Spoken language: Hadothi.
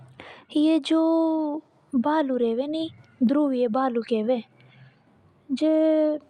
ये जो भालू रेवे नि जने धुरी वे भालू ये भालू